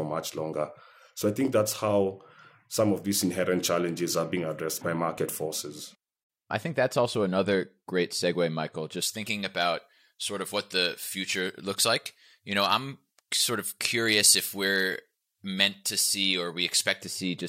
much longer. So I think that's how some of these inherent challenges are being addressed by market forces. I think that's also another great segue, Michael, just thinking about sort of what the future looks like. You know, I'm sort of curious if we're meant to see or we expect to see just